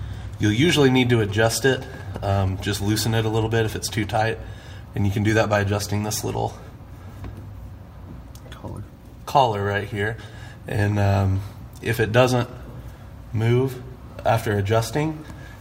You'll usually need to adjust it, um, just loosen it a little bit if it's too tight. And you can do that by adjusting this little collar, collar right here. And um, if it doesn't move after adjusting,